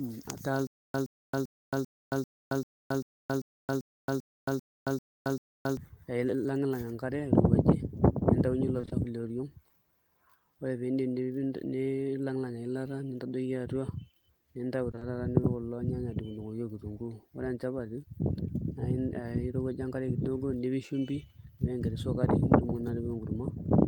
kadolta na ilangilang enkare nintaunye ilo shala leboo ore piidip nilangilang eilata nipik atua nidungdungoli irnyanya okitunguu, oree enchapati nidungu nipik shumbi nipik sukari nipik enkurma